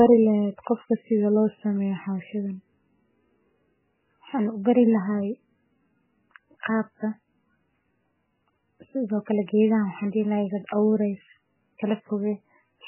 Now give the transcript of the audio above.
bari lahayd qofka sida loo sameeyo xabashidan? Waxaan u bari lahaa qaabkan: U sheeg in marka geedaha la abuurayo la kala fogaado, si